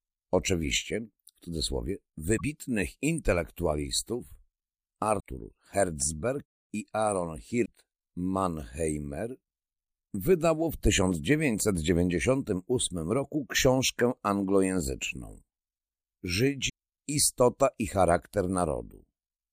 oczywiście, w cudzysłowie, wybitnych intelektualistów, Artur Herzberg i Aaron Hirt Mannheimer, wydało w 1998 roku książkę anglojęzyczną Żydzi, istota i charakter narodu